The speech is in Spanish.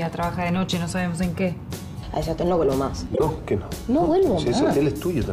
trabaja de noche, no sabemos en qué. A ya te no vuelvo más. No, que no. No, vuelvo si Ese hotel es tuyo